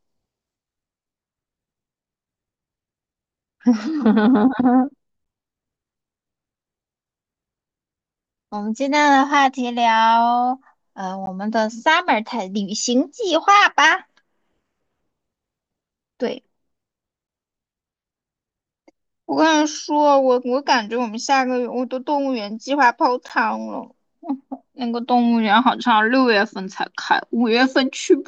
我们今天的话题聊，呃，我们的 summer time 旅行计划吧。对，我跟你说，我我感觉我们下个月我的动物园计划泡汤了。那个动物园好像六月份才开，五月份去不